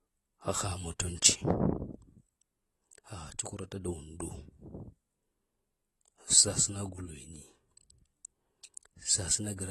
haha mutunca haha cuhrata nɗa undu. Sasəna gulini, sasena